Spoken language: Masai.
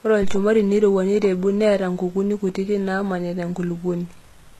Ore olchumati neirowua neirebuk neata nkukuni kutiti naamanita enkulupuoni.